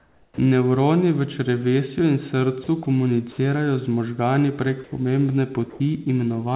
Nevroni v črevesju in srcu komunicirajo z možgani prek pomembne poti, imenovane